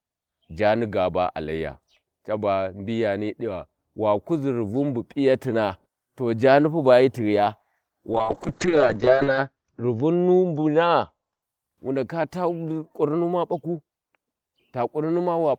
﻿Jani ga bahi alayi jaba mbiyani hi diva wa kuʒi rivun bu p'iyatina to jani pu bahi tighiya waku tigha jana rivun nu mbunaa wu ndaka taa k’urinni ma ɓakwu ta Karin ma wa